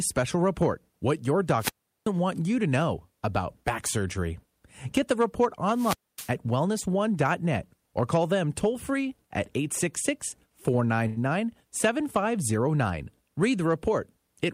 special report What Your Doctor Want You to Know About Back Surgery. Get the report at wellness1.net or call them toll free at 866 499 7509. Read the report. It